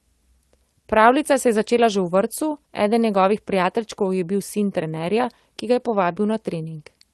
Pravljica se je začela že v vrtcu, eden njegovi prijateljčkov je bil sin trenerja, ki ga je povabil na trening.